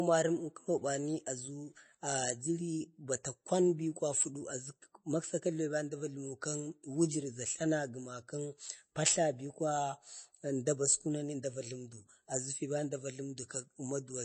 marəm, ənkano bani aʒu, ah jiri bata kwanbi ba fudu. aʒu maksa kajluwa əmda ba uskwanəna əmda va jləmədu. aʒu fiba əmda va jlumadu maduwa